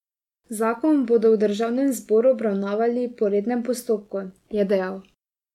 Zakon bodo v državnem zboru obravnavali po rednem postopku, je dejal.